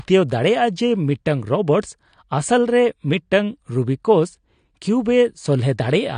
ᱯᱟᱹᱛᱭᱟᱹᱣ ᱫᱟᱲᱮᱭᱟᱜᱼᱟ ᱡᱮ ᱢᱤᱫᱴᱟᱝ ᱨᱳᱵᱚᱴᱥ ᱟᱥᱚᱞᱨᱮ ᱢᱤᱫᱴᱟᱝ ᱨᱩᱵᱤᱠᱚᱥ ᱠᱤᱣᱩᱵᱽ ᱮ ᱥᱚᱞᱦᱮ ᱫᱟᱲᱮᱭᱟᱜᱼᱟ